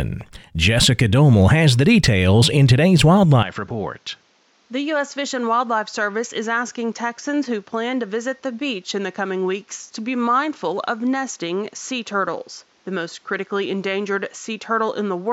Jessica Domel has the details in today's Wildlife Report. The U.S. Fish and Wildlife Service is asking Texans who plan to visit the beach in the coming weeks to be mindful of nesting sea turtles. The most critically endangered sea turtle in the